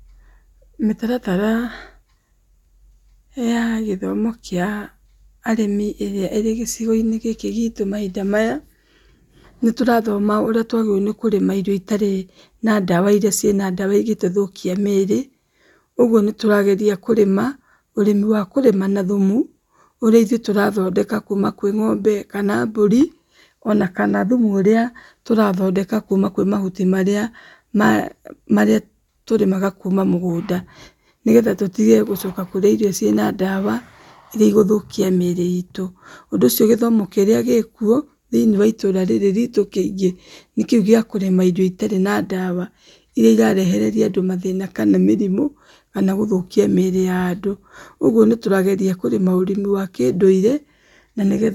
Mĩtaratara ya gĩthomo kĩa arĩmi ĩrĩa ĩrĩ gĩcigo-inĩ gĩkĩ gitũ mahinda maya, nĩ tũrathoma ũrĩa tũagĩrĩirwo kũrĩma irio itarĩ na ndawa iria igĩtũthũkia mĩrĩ. Ũguo nĩtũrageria kũrĩma ũrĩmi wa thumũ, ũrĩa ithũĩ tũrathondeka kuma kwĩ ng'ombe kana mbũri ona kana thumu ũrĩa tũrathondeka kuma kwĩ mahuti marĩa tũrĩma kuma kwĩ mũgũnda nĩgetha tũtige kũrĩa irio ciĩna ndawa iria igũthũkia mĩri itũ. Ũndũ ũcio gĩthomo kĩrĩa gĩkuo thĩini wa itũũra rĩrĩ ritũ kĩingĩ, nĩ kĩu kĩa kũrĩma irio itarĩ na ndawa iria irarehereria andũ mathĩna kana mĩrimũ kana gũthũkia mĩrĩ ya andũ. Ũguo nĩ tũrageria kũrĩma ũrĩmi wa kĩndũire na nĩgetha